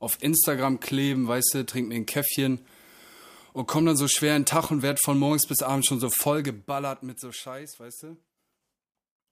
auf Instagram kleben, weißt du, trink mir ein Käffchen und komm dann so schwer in den Tag und werd von morgens bis abends schon so voll geballert mit so Scheiß, weißt du?